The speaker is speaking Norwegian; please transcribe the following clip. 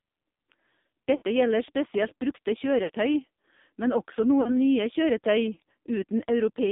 Dette gjelder spesielt brukte kjøretøy, men også noen nye kjøretøy uten europeisk